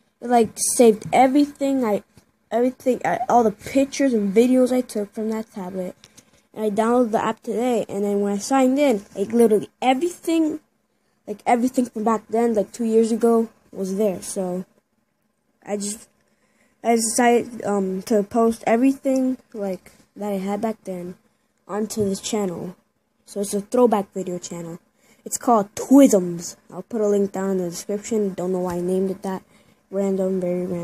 It like saved everything I, everything I, all the pictures and videos I took from that tablet and I downloaded the app today, and then when I signed in, like literally everything, like everything from back then, like two years ago, was there. So I just I decided um, to post everything like that I had back then onto this channel. So it's a throwback video channel. It's called Twizzzms. I'll put a link down in the description. Don't know why I named it that. Random, very